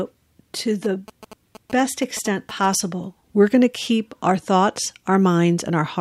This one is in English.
to the best extent possible, we're going to keep our thoughts, our minds, and our